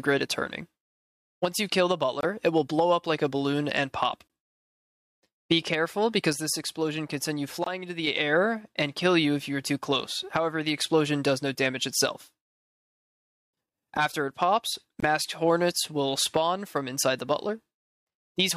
great at turning. Once you kill the butler, it will blow up like a balloon and pop. Be careful because this explosion can send you flying into the air and kill you if you are too close. However, the explosion does no damage itself. After it pops, masked hornets will spawn from inside the butler. These